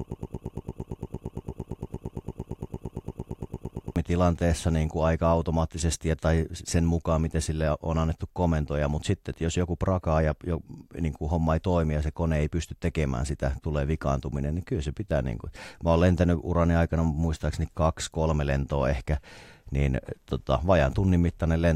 normitilanteessa niin kuin aika automaattisesti ja, tai sen mukaan, miten sille on annettu komentoja. Mutta sitten, että jos joku prakaa ja jo, niin kuin homma ei toimi ja se kone ei pysty tekemään sitä, tulee vikaantuminen, niin kyllä se pitää. Niin kuin. Mä oon lentänyt urani aikana muistaakseni kaksi, kolme lentoa ehkä niin tota, vajan tunnin mittainen lento